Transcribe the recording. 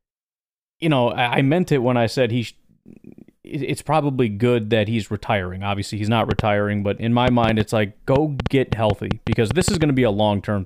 you know, I, I meant it when I said he sh- it's probably good that he's retiring. Obviously, he's not retiring, but in my mind, it's like go get healthy because this is going to be a long term